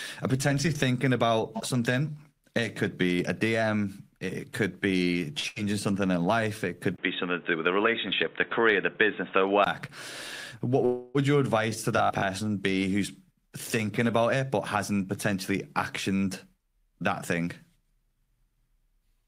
are potentially thinking about something. It could be a DM, it could be changing something in life. It could be something to do with the relationship, the career, the business, the work. What would your advice to that person be who's thinking about it but hasn't potentially actioned that thing?